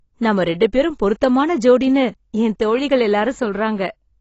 நாம ரெண்டு பேரும் பொருத்தமான ஜோடின்னு என் தோழிகள் எல்லாரும் சொல்றாங்க.